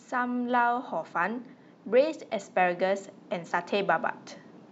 Sam Lau Hor Fun Braised Asparagus and Satay Babat